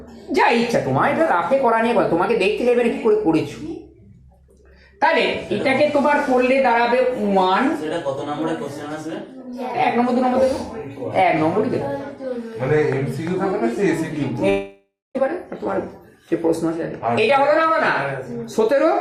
যা ইচ্ছা রাফে করা নিয়ে তোমাকে দেখতে যাবে কি করে করেছো তাহলে এটাকে তোমার করলে দাঁড়াবে ওয়ান সেটা কত নম্বরে কোশ্চেন আসবে এক নম্বর দু নম্বর এক নম্বরই দেবে মানে এমসিকিউ থাকবে না পারে তোমার সে প্রশ্ন আছে এটা হলো না হলো না সতেরো